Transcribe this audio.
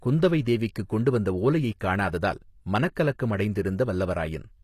குந்தவை தேவிக்குக் கொண்டுவந்த ஓலையைக் காணாததால் மனக்கலக்கம் அடைந்திருந்த வல்லவராயன்.